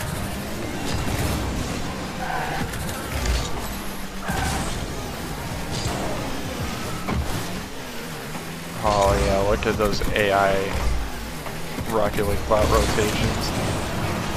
oh yeah, look at those AI Rocket League rotations.